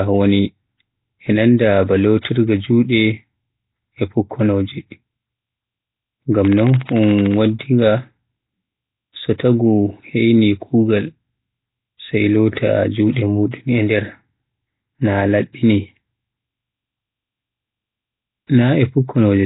woni e nanda baa lotirde jude e fukkonoje, ngam non un waddinga, so taagu heyni kuugal sai lota Jude mudum e nder, na laɓɓini. Na e fukkonoje